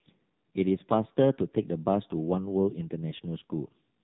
it is faster to take the bus to One World International School